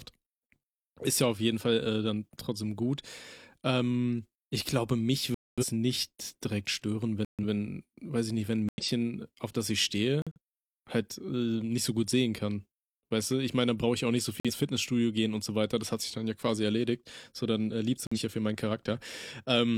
Ist ja auf jeden Fall äh, dann trotzdem gut. Ähm, ich glaube, mich es nicht direkt stören, wenn, wenn, weiß ich nicht, wenn ein Mädchen, auf das ich stehe, halt äh, nicht so gut sehen kann. Weißt du, ich meine, dann brauche ich auch nicht so viel ins Fitnessstudio gehen und so weiter. Das hat sich dann ja quasi erledigt. So, dann äh, liebt sie mich ja für meinen Charakter. Ähm,